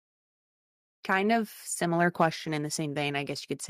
Kind of similar question in the same vein, I guess you could